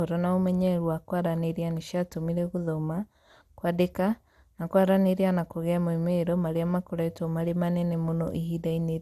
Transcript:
ũhoro na ũmenyeru wa kwaranĩria nĩ ciatũmire gũthoma, kwandĩka, na kwaranĩria na kũgĩe moimĩrĩro marĩa makoretwo marĩ manene mũno ihinda-inĩ